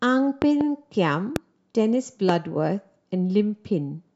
Ang Peng Tiam Dennis Bloodworth and Lim Pin